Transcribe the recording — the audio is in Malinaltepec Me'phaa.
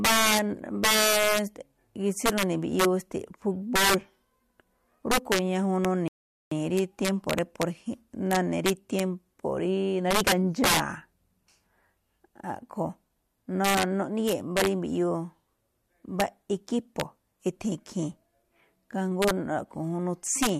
mbáá-mbáá gitsín rí nune̱ mbiꞌyuu, e̱ste̱, fútbol, rúꞌkho̱ ñajuun nuni̱i̱ rí tiempo rí, por ejem none̱ rí tiempo ríí naríga̱ ndxa̱a̱. A̱ꞌkho̱ na- nu̱ríye̱e̱ꞌ mbá rí mbiꞌyuu mbá equipo, ethee̱n khii̱n, kajngó a̱ꞌkho̱ mu- nutsíi̱n